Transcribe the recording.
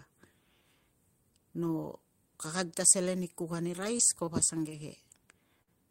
no kakag ta selen i kuk ani rais kapo asangeke.